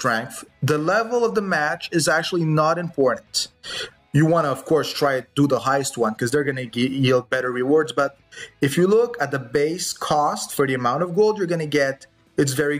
strength. The level of the match is actually not important you want to of course try do the highest one because they're going to yield better rewards but if you look at the base cost for the amount of gold you're going to get it's very